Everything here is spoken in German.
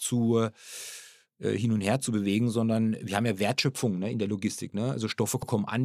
zu äh, hin und her zu bewegen, sondern wir haben ja Wertschöpfung ne, in der Logistik. Ne? Also Stoffe kommen an,